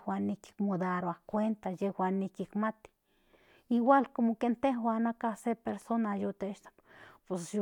inyejuan mota modarua cuenta inyejuan nijki mati igual como intejuan huala se persona